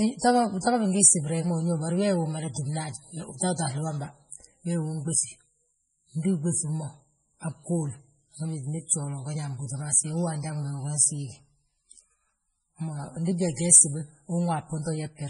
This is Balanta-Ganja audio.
Ta ma bingiisti mñeg be uñóbu. Bari wee wi umada túmni haj, yaa ta uthali wamba, wee wi unɓéŧi. Ndu ɓéŧi mo, han bguul, ndi bjooli unan nñaa mbúuta ma ududuulu, wa andaŋ ma uga siigi. Ndi byaa glee gsibi, unwasbi unto yaa bber